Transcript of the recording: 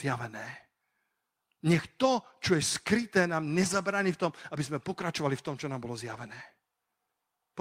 zjavené. Nech to, čo je skryté, nám nezabráni v tom, aby sme pokračovali v tom, čo nám bolo zjavené.